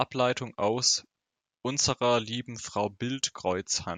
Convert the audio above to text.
Ableitung aus „Unserer lieben Frau Bild-Kreuz“